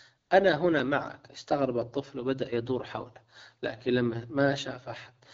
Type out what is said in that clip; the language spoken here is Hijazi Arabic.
انا هنا معك استغرب الطفل وبدأ يدور حوله لكن لما ما شاف احد